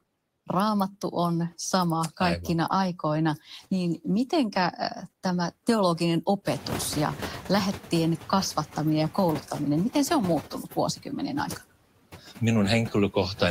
raamattu on sama kaikkina Aivan. aikoina. Niin mitenkä äh, tämä teologinen opetus ja lähettien kasvattaminen ja kouluttaminen, miten se on muuttunut vuosikymmenen aikana? Minun henkilökohtainen